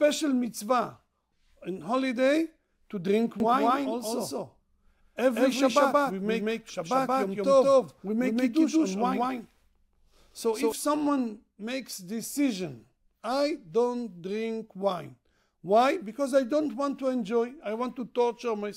Special mitzvah, and holiday, to drink wine also. Every Shabbat, we make Shabbat, Yom Tov, we make Kiddush on wine. So if someone makes decision, I don't drink wine. Why? Because I don't want to enjoy. I want to torture